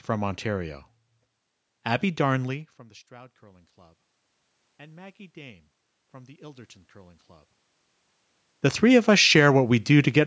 from Ontario Abby Darnley from the Stroud Curling Club and Maggie Dame from the Ilderton Curling Club. The three of us share what we do to get